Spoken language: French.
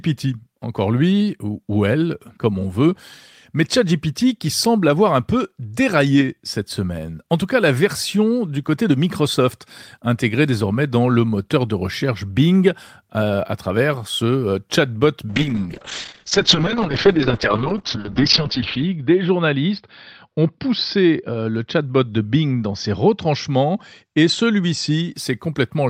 encore lui, ou, elle, comme on veut, mais ChatGPT qui semble avoir un peu déraillé cette semaine. En tout cas, la version du côté de Microsoft, intégrée désormais dans le moteur de recherche Bing euh, à travers ce euh, chatbot Bing. Cette semaine, en effet, des internautes, euh, des scientifiques, des journalistes ont poussé le chatbot de Bing dans ses retranchements et celui-ci s'est complètement